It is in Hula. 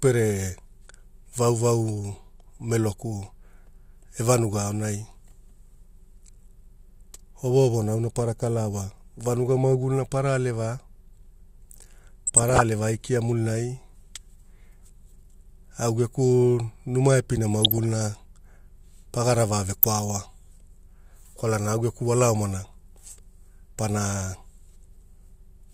pere vauvau meloku e vanuga aonai, wowogana auna pana vala wa. Vanuga mauguna pana aleva aikia mulina au eku numai pena mauguluna pagara va vekwaoa kwalana au eku wala omana pana